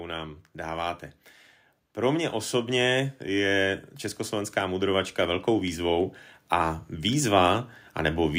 nám dáváte. Pro mě osobně je československá mudrovačka velkou výzvou a výzva anebo